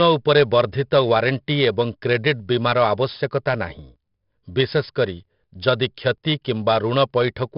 ଉପରେ ବର୍ଦ୍ଧିତ ୱାରେଣ୍ଟି ଏବଂ କ୍ରେଡିଟ୍ ବୀମାର ଆବଶ୍ୟକତା ନାହିଁ, ବିଶେଷ କରି ଯଦି କ୍ଷତି କିମ୍ବା ଋଣ ପଇଠକୁ